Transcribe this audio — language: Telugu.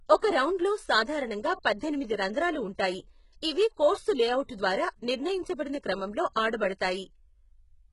ఒక రౌండ్ లో సాధారణంగా పద్దెనిమిది రంధ్రాలు ఉంటాయి, ఇవి కోర్సు లేఅవుట్ ద్వారా నిర్ణయించబడిన క్రమంలో ఆడబడతాయి.